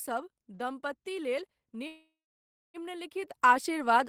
सब, दम्पति लेल, निम्नलिखित आशीर्वाद उच्चरित करताह।